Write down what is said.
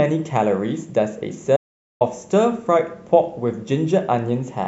many calories does a serving of Stir Fried Pork with Ginger Onions have